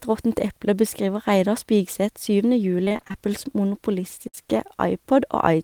"Et råttent eple" beskriver Reidar Spigseth 7. juli Apples monopolistiske iPod- og